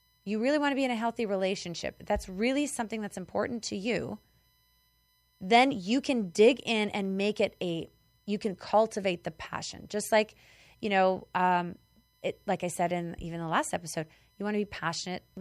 you really want to be in a healthy relationship. That's really something that's important to you. Then you can dig in and make it a you can cultivate the passion. Just like you know, um, it, like I said in even the last episode, you want to be passionately